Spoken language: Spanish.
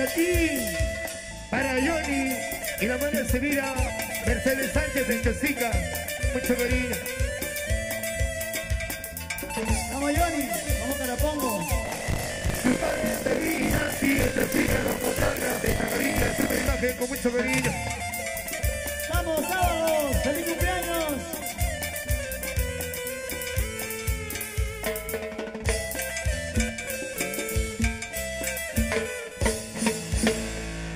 ti, para Johnny y la mano enseguida, Mercedes Sánchez en Chosica. Mucho cariño. Vamos Johnny, vamos que la pongo. Su David y Nancy en Chosica, los patriarcas de Chacalín y la super imagen con mucho cariño.